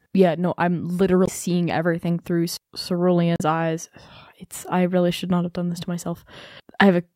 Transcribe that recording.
Yeah, no, I'm literally seeing everything through Cerulean's eyes. It's I really should not have done this to myself. I have a